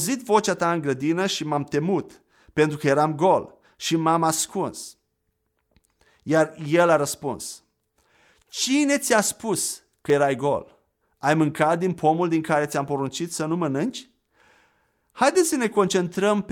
vocea ta în grădină și m-am temut, pentru că eram gol și m-am ascuns. Iar el a răspuns, Cine ți-a spus că erai gol? Ai mâncat din pomul din care ți-am poruncit să nu mănânci? Haideți să ne concentrăm